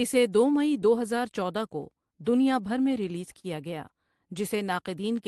اسے دو مئی دو ہزار چودہ کو دنیا بھر میں ریلیز کیا گیا جسے ناقدین